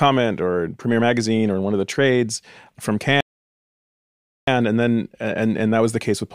Comment or Premiere Magazine or in one of the trades from Cannes, and then and and that was the case with